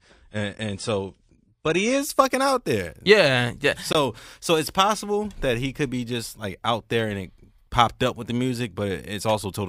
and, and so but he is fucking out there. Yeah, yeah. So so it's possible that he could be just like out there and it popped up with the music, but it's also totally